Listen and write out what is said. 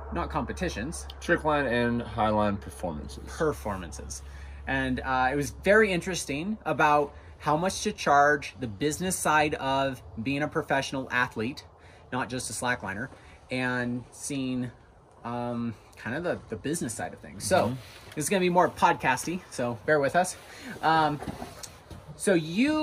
not competitions, trick line and high line performances. Performances. And uh, it was very interesting about how much to charge, the business side of being a professional athlete, not just a slackliner, and seeing um, kind of the, the business side of things. So mm-hmm. this is going to be more podcasty, so bear with us. Um, so you